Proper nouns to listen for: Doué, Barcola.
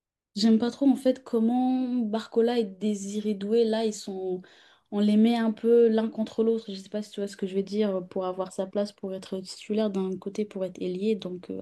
J'aime pas trop en fait comment Barcola et Désiré Doué, là, ils sont... on les met un peu l'un contre l'autre. Je sais pas si tu vois ce que je veux dire, pour avoir sa place, pour être titulaire d'un côté, pour être ailier. Donc, euh,